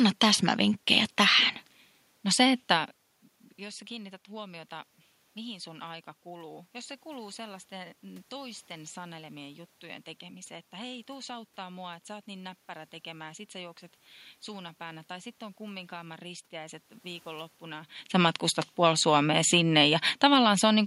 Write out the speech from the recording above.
täsmävinkkejä tähän. No se, että jos sä kiinnität huomiota, mihin sun aika kuluu, jos se kuluu sellaisten toisten sanelemien juttujen tekemiseen, että hei, tuu auttaa mua, että sä oot niin näppärä tekemään, sit sä juokset suunapäänä, tai sitten on kumminkaamman ristiäiset viikonloppuna, sä matkustat puol Suomea sinne, ja tavallaan se on niinku